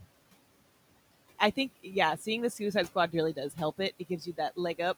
I think yeah, seeing the Suicide Squad really does help it. It gives you that leg up.